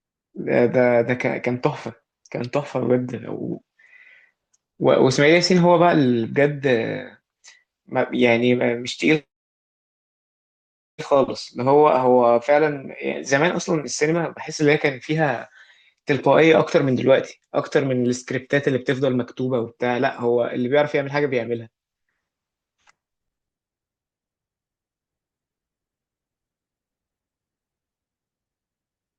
ده ده, ده كان كان تحفة كان تحفة بجد و- و- واسماعيل ياسين هو بقى اللي بجد آه، ما- يعني ما- مش تقيل خالص اللي هو هو فعلا يعني زمان اصلا السينما بحس ان هي كان فيها تلقائيه اكتر من دلوقتي اكتر من السكريبتات اللي بتفضل مكتوبه وبتاع لا هو اللي بيعرف يعمل حاجه بيعملها